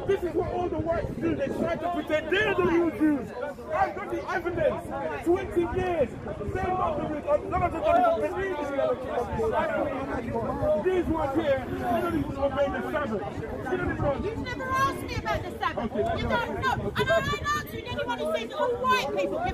This is what all the whites do. They try to pretend they where do you Jews? I got the evidence. 20 years. Same nothing with none of the don't believe this These ones here, they don't even obey the Sabbath. You've never asked me about the Sabbath. Okay, you don't know. And I don't answer anyone who says, all white people, you